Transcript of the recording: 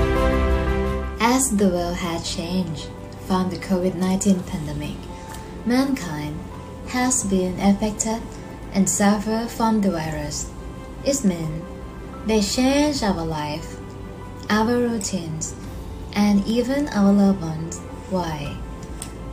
As the world has changed from the COVID 19 pandemic, mankind has been affected and suffer from the virus. It means they change our life, our routines, and even our loved ones. Why?